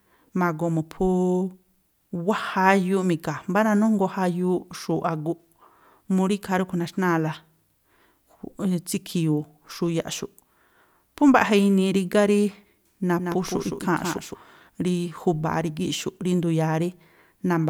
ma̱goo mu̱phú wá jayuuꞌ mi̱ga̱a̱, mbá nanújngoo jayuuꞌ xu̱u̱ꞌ aguꞌ, mu rí ikhaa rúꞌkhui̱ naxnáa̱la, tsiakhi̱yu̱u̱ xuyaꞌxu̱ꞌ, phú mbaꞌja inii rígá rí naphúxu̱ꞌ ikháa̱nꞌxu̱ꞌ rí júba̱a rígi̱ꞌxu̱ꞌ rí ndu̱ya̱a ri